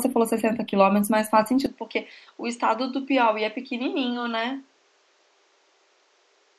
você falou 60 quilômetros, mas faz sentido, porque o estado do Piauí é pequenininho, né?